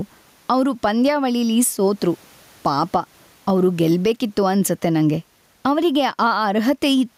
ಅವ್ರು ಪಂದ್ಯಾವಳಿಲಿ ಸೋತ್ರು. ಪಾಪ ಅವ್ರು ಗೆಲ್ಬೇಕಿತ್ತು ಅನ್ಸತ್ತೆ ನಂಗೆ. ಅವ್ರಿಗೆ ಆ ಅರ್ಹತೆ ಇತ್ತು.